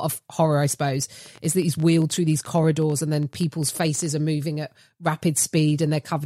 of horror, I suppose, is that he's wheeled through these corridors and then people's faces are moving at rapid speed and they're covered